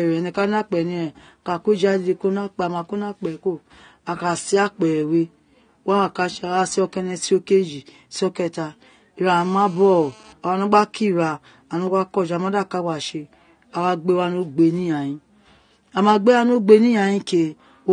kpere a ka da mu ni a kpere gba ko jo gba da ko ni akpere kuro a ka si ee akpere we wa we aka tsi we hi okene gba wo okeji okeeta ira ma da ka a ka tsi ee awa gbe wa ni ogbe ni yan yin a ma gbe wa ni ogbe ni yayin ke tori wo